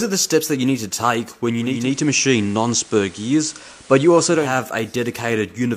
are the steps that you need to take when you need to machine non-spur gears, but you also don't have a dedicated